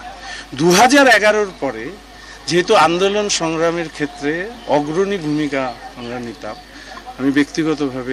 দু হাজার এগারোর পরে যেহেতু আন্দোলন সংগ্রামের ক্ষেত্রে অগ্রণী ভূমিকা আমরা নিতাম আমি ব্যক্তিগতভাবে